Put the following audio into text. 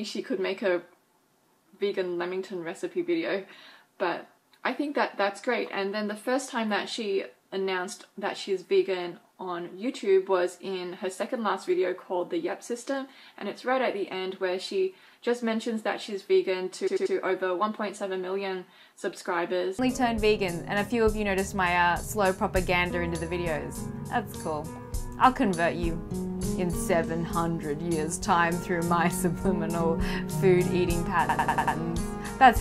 she could make a vegan lamington recipe video. But I think that that's great. And then the first time that she announced that she's vegan on YouTube was in her second last video called The Yep System, and it's right at the end where she just mentions that she's vegan to over 1.7 million subscribers. Only turned vegan, and a few of you noticed my uh, slow propaganda into the videos. That's cool. I'll convert you in 700 years' time through my subliminal food eating patterns. That's